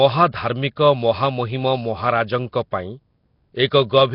ମହାଧାର୍ମିକ ମହାମହିମ ମହାରାଜଙ୍କ ପାଇଁ ଏକ ଗଭୀର